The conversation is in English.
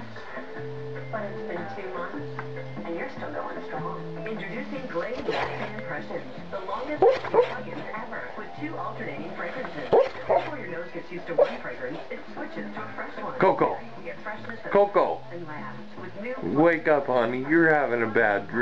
but it's been two months, and you're still going strong. Introducing Glade Lasting Impressions, the longest fragrance ever, with two alternating fragrances. Before your nose gets used to one fragrance, it switches to a fresh one. Coco. Coco, wake up, honey. You're having a bad